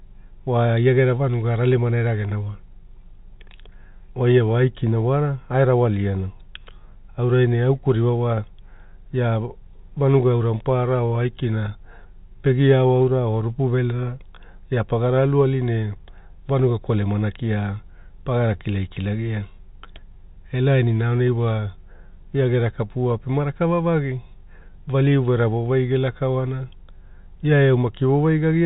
wa ia gera vanuga ralemana eragena wa voia vo aikina wara aerawaliana. Auraine au geku ririwa wa ia vanuga aura maparara wa aikana o vegiao aura o rupu velera ia pagara alu ali ne vanuga kolemana kia pagara kilagi kilagia e lainina aonai wa ia gera kapu ao pene rakava vagi, vali uvera vovagi gelaka oana, iaoiao maki vovagi